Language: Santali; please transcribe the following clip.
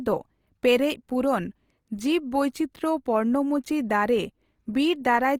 ᱫᱚ ᱯᱮᱨᱮᱡ ᱯᱩᱨᱚᱱ ᱡᱤᱵᱽᱵᱟᱹᱭᱪᱤᱛᱨᱚ ᱯᱚᱨᱱᱚᱢᱚᱪᱤ ᱫᱟᱨᱮ ᱵᱤᱨ ᱫᱟᱨᱟᱭᱛᱮ